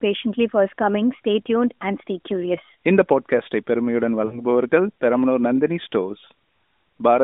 patiently for his coming, stay tuned and stay curious. In the podcast, பெருமையுடன் வழங்குபவர்கள் பெருமனூர் Nandini stores, Bharathi